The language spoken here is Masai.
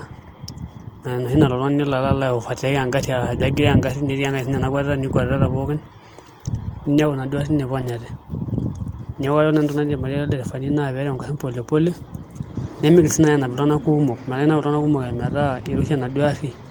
enoshi naa nelo oltung'ani aiovertake engarri ajo agiroo engarri netii enkae siinye nakwatita nikwatitata pookin ninepu inaduo arrin iponyate neeku entoki nagira airai kulo dirifani naa nchere pee ereu ngarrin pole pole nemiigil sii naai anap iltung'anak kuumok metaa inap iltung'anak kumok metaa iroshi enaduo arri